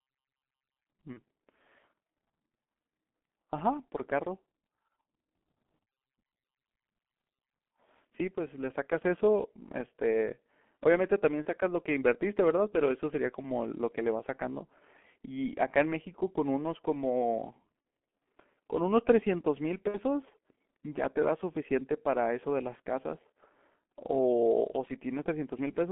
Mm. Ajá, por carro. Sí, pues le sacas eso, este, obviamente también sacas lo que invertiste, ¿verdad? Pero eso sería como lo que le vas sacando. Y acá en México con unos como, con unos trescientos mil pesos ya te da suficiente para eso de las casas. O, o si tienes trescientos mil pesos,